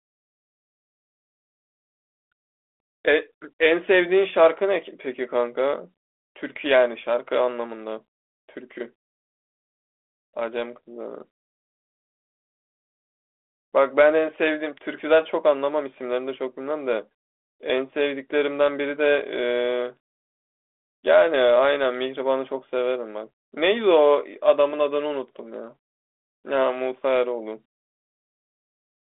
E, en sevdiğin şarkı ne ki- peki kanka? Türkü yani şarkı anlamında. Türkü. Acem kızı. Bak ben en sevdiğim türküden çok anlamam isimlerini de çok bilmem de en sevdiklerimden biri de Yani aynen Mihriban'ı çok severim ben. Neydi o adamın adını unuttum ya. Ya Musa Eroğlu.